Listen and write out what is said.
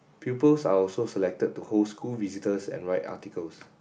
pupils are also selected to host school visitors and write articles